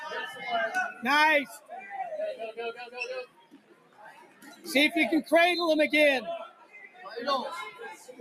Nice. See if you can cradle him again.